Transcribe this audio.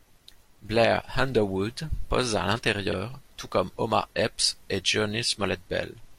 Blair Underwood pose à l'intérieur, tout comme Omar Epps et Jurnee Smollett-Bell.